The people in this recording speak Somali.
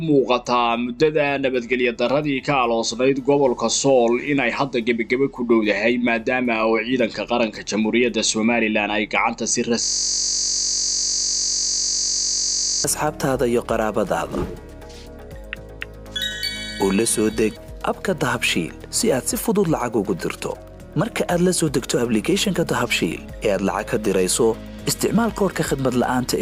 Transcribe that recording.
muuqataa muddada nabadgelyo darradii ka aloosnayd gobolka sool inay hadda gebagebe ku dhowdahay maadaama oo ciidanka qaranka jamhuuriyadda somalilan ay gacanta si rasmiya asxaabtaada iyo qaraabadaada oo la soo deg abka dahabshiil si aad si fudud lacag ugu dirto marka aad la soo degto ablicathonka dahabshiil ee aad lacag ka dirayso isticmaal koorka khadmad la'aanta